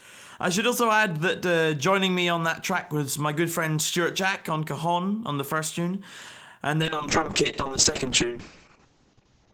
I should also add that uh, joining me on that track was my good friend Stuart Jack on Cajon on the first tune, and then on drum kit on the second tune.